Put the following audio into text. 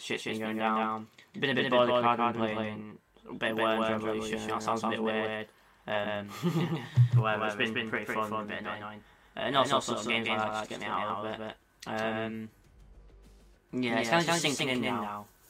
shit's been going down been a bit bored of card. been playing a bit of Worms Revolution, and that sounds a bit weird. Um, but whatever, it's been pretty fun and a bit annoying. Uh, and also sort of games like that just to get me out of it. Um, yeah, it's kind of just sinking in now